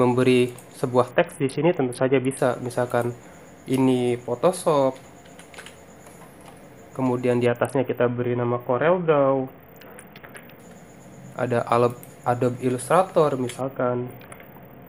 memberi sebuah teks di sini tentu saja bisa misalkan ini Photoshop kemudian di atasnya kita beri nama Corel Draw ada Adobe Illustrator misalkan